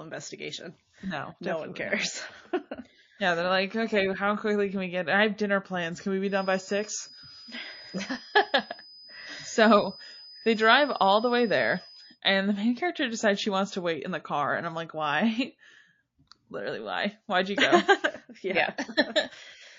investigation. No. No one cares. yeah, they're like, okay, how quickly can we get I have dinner plans. Can we be done by six? so they drive all the way there, and the main character decides she wants to wait in the car, and I'm like, why? Literally, why? Why'd you go? yeah.